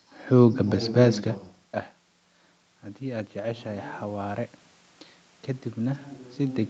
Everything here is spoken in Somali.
xoogaa basbaaska ah haddii aad jeceshahay xawaare, kadibna si